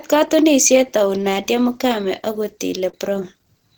katunisiet au Nadia Mukami ak Otile Brown